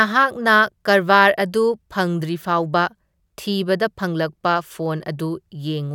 ꯅꯍꯥꯛꯅ ꯀꯔꯕꯥꯔ ꯑꯗꯨ ꯐꯪꯗ꯭ꯔꯤꯐꯥꯎꯕ ꯊꯤꯕꯗ ꯐꯪꯂꯛꯄ ꯐꯣꯟ ꯑꯗꯨ ꯌꯦꯡꯎ꯫